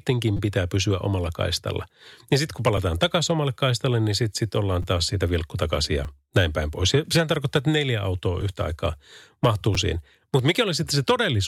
niidenkin pitää pysyä omalla kaistalla. Ja niin sitten kun palataan takaisin omalle kaistalle, niin sitten sit ollaan taas siitä vilkku takaisin ja näin päin pois. Ja sehän tarkoittaa, että neljä autoa yhtä aikaa mahtuu siihen. Mutta mikä oli sitten se todellisuus?